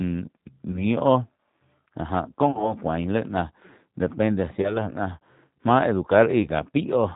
nih óh áh já ko cuáin laig náh depende shía náh ma educar aí káh pai oh